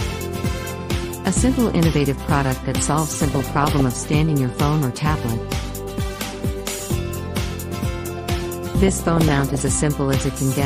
a simple innovative product that solves simple problem of standing your phone or tablet. This phone mount is as simple as it can get,